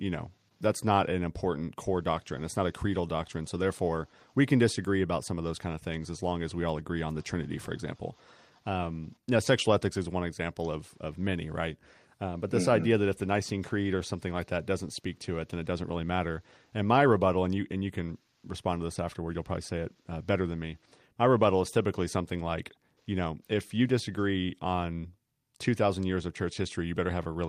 you know, that's not an important core doctrine. It's not a creedal doctrine. So therefore, we can disagree about some of those kind of things as long as we all agree on the Trinity, for example. Um, now, sexual ethics is one example of of many, right? Um, but this mm-hmm. idea that if the Nicene Creed or something like that doesn't speak to it, then it doesn't really matter. And my rebuttal, and you and you can respond to this afterward. You'll probably say it uh, better than me. My rebuttal is typically something like, you know, if you disagree on two thousand years of church history, you better have a really